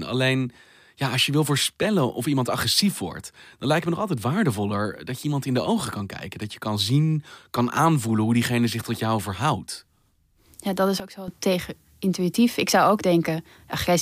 Alleen ja, als je wil voorspellen of iemand agressief wordt, dan lijkt me nog altijd waardevoller dat je iemand in de ogen kan kijken. Dat je kan zien, kan aanvoelen hoe diegene zich tot jou verhoudt. Ja, dat is ook zo tegenintuïtief. Ik zou ook denken, agressie,